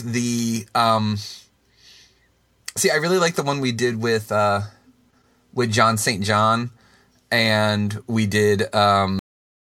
the um. See, I really liked the one we did with uh, with John St. John, and we did um,